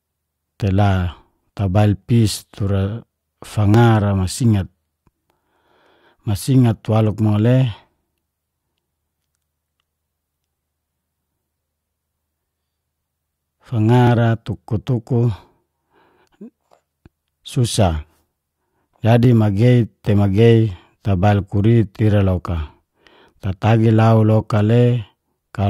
tela tabail pis tura fanga masingat masingat waluk mole, fangara tuku-tuku susah. Jadi magei te magei tabail kurit ira loka. Tatagi lau loka le, kalau